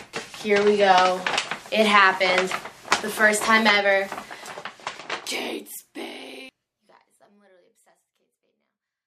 Here we go. It happened. The first time ever. Kate Spade! You guys, I'm literally obsessed with Kate Spade now.